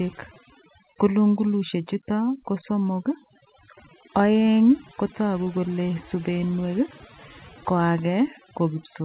kulung'ulushe chuton ko somok, oeng kotoku kelee subenwek ko akee ko